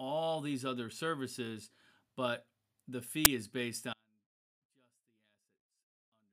all these other services but the fee is based